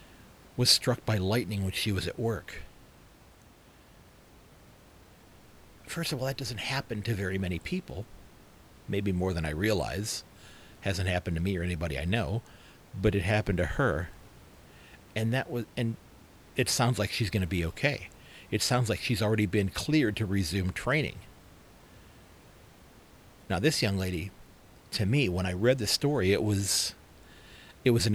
was struck by lightning when she was at work. First of all, that doesn't happen to very many people. Maybe more than I realize. Hasn't happened to me or anybody I know, but it happened to her. And that was and it sounds like she's going to be okay. It sounds like she's already been cleared to resume training. Now, this young lady, to me, when I read the story, it was it was an